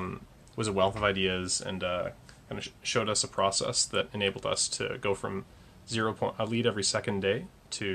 um, was a wealth of ideas and uh, kind of showed us a process that enabled us to go from zero point a lead every second day to